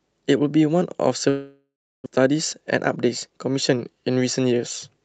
it would be one of several studies and updates commissioned in recent years